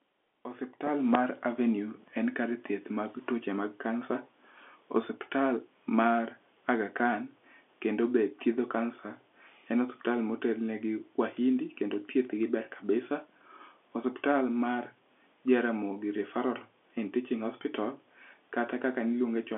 Osiptal mar Avenue en kar thieth mag tuoche mag kansa. Osiptal mar Agha Khan kendo be thiedho kansa. En osiptal ma otel negi mahindi kendo thieth gi ber kabisa. Osiptal mar Jaramogi Referral and Teaching Hospital kata kaka niluonge chon